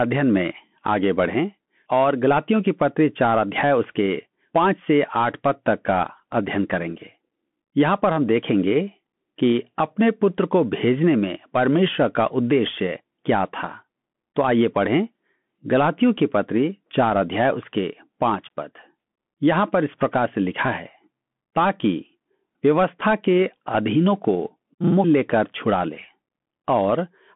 अध्ययन में आगे बढ़ें और गलातियों की पत्री चार अध्याय उसके पांच से आठ पद तक का अध्ययन करेंगे यहां पर हम देखेंगे कि अपने पुत्र को भेजने में परमेश्वर का उद्देश्य क्या था तो आइए पढ़ें गलातियों की पत्री चार अध्याय उसके पांच पद यहां पर इस प्रकार से लिखा है ताकि व्यवस्था के अधीनों को मुंह लेकर छुड़ा ले और